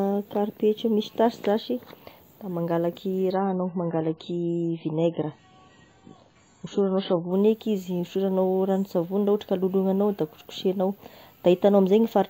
karipetry misy tasy zashy, da mangalaky raha anao mangalaky vinaigre, osoranao savony eiky izy osoranao ranon-tsavony laha ohatry ka halolognanao da kosokosehanao, da hitanao amin'izay igny faritry